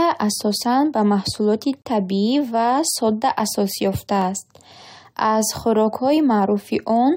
асосан ба маҳсулоти табиӣ ва содда асос ёфтааст. Аз хӯрокҳои маъруфи он